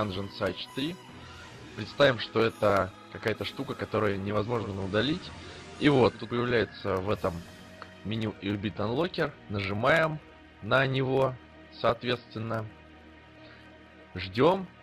Dungeon Siege 3. Представим, что это какая-то штука, которую невозможно удалить. И вот, тут появляется в этом меню Urbit Unlocker. Нажимаем на него, соответственно. Ждем.